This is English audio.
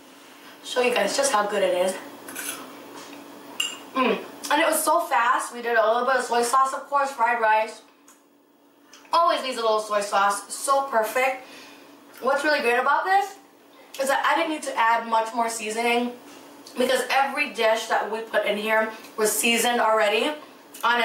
Show you guys just how good it is. Mmm, and it was so fast sauce. We did a little bit of soy sauce, of course, fried rice. Always needs a little soy sauce. So perfect. What's really great about this is that I didn't need to add much more seasoning because every dish that we put in here was seasoned already on